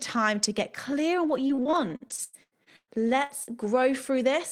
time to get clear on what you want. Let's grow through